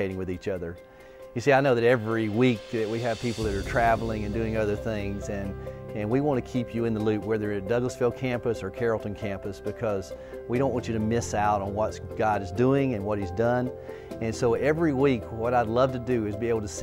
with each other. You see, I know that every week that we have people that are traveling and doing other things, and and we want to keep you in the loop, whether at Douglasville campus or Carrollton campus, because we don't want you to miss out on what God is doing and what He's done. And so every week, what I'd love to do is be able to